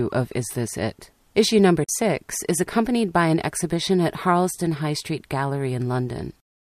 of Is This It? Issue number six is accompanied by an exhibition at Harlesden High Street Gallery in London.